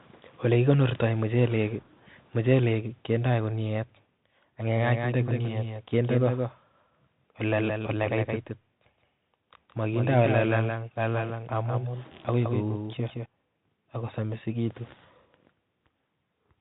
olekikonortoi muchelek muchelek kendoi guniet angyekakinde guniet kinde go ole kaitit makindoi ole lalang amu agoi koukyo akosamisikitu